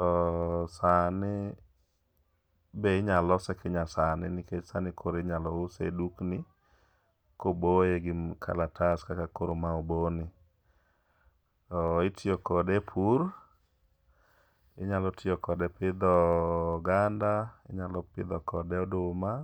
to sani be inya lose kinyasani nikech sani be inyalo use e dukni. Koboye gi kalatas kaka koro ma obo ni. Itiyo kode e pur, inyalo tiyo kode pidho oganda, inyalo pidho kode oduma,